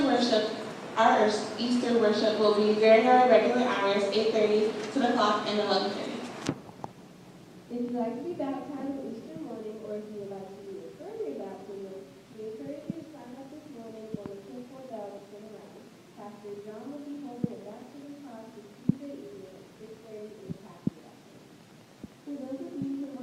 worship, our Easter worship will be during our regular hours, 8.30, the clock and 11.30. If you'd like to be baptized,